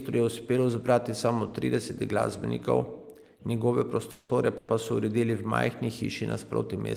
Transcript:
je uspelo zbrati samo trideset glasbenikov, njegove prostore pa so uredili v majhni hiši nasproti